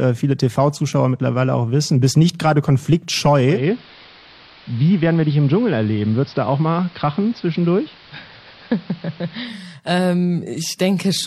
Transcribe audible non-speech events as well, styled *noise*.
äh, viele TV-Zuschauer mittlerweile auch wissen, bist nicht gerade konfliktscheu. Wie werden wir dich im Dschungel erleben? Wird es da auch mal krachen zwischendurch? *laughs* ähm, ich denke